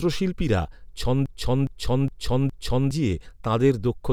যন্ত্রশীল্পিরা ছন্দের বাজিয়ে তাদেঁর দক্ষতা